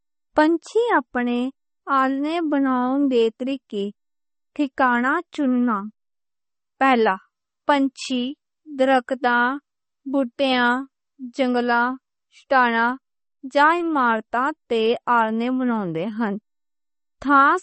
پنچیاں اپنے آلنے بناؤن دے طریقے تے۔ پہلا، پنچھی درختاں، بھٹّے، جنگلاں، شٹاناں جائے مارتاں تے آلنے بناؤندے ہن۔ تھائیں